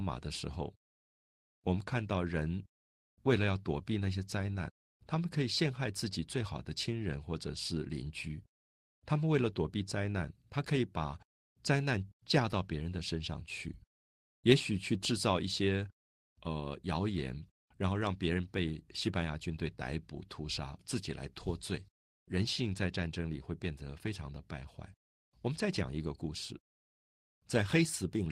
马的时候，我们看到人为了要躲避那些灾难，他们可以陷害自己最好的亲人或者是邻居。他们为了躲避灾难，他可以把灾难嫁到别人的身上去，也许去制造一些呃谣言，然后让别人被西班牙军队逮捕屠杀，自己来脱罪。人性在战争里会变得非常的败坏。我们再讲一个故事，在黑死病